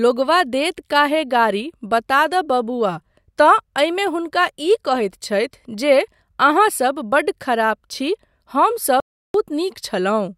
लोगवा देत काहे गारी बता दऽ बबुआ, तँ एहिमे हुनका ई कहैत छथि जे अहाँसब बड्ड ख़राब छी हमसब बहुत नीक छलहुँ।